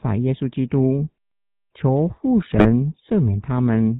法耶稣基督，求父神赦免他们，